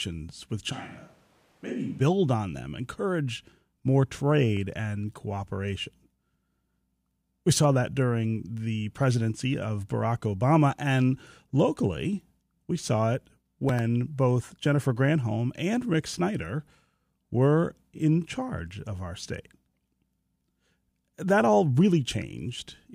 relations with China, maybe build on them, encourage more trade and cooperation. We saw that during the presidency of Barack Obama, and locally, we saw it when both Jennifer Granholm and Rick Snyder were in charge of our state. That all really changed